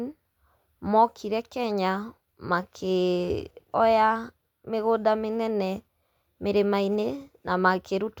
mokire Kenya, makioya mĩgũnda mĩnene mĩrĩma-inĩ na makĩrutũrũra